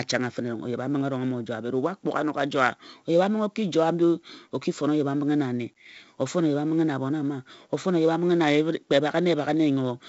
ebhun o re joe wa oyebha-mbinghe o bho joe wa bot ebhu akpugha n nok a joe wa o ki fon oyebha-mbinghe na ane. o fon oyebha-mbinghe na abhon ama. o fon oyebha-mbinghe na abhon ama. o fon oyebha-mbinghe na kpe baghe-nne baghe-nne.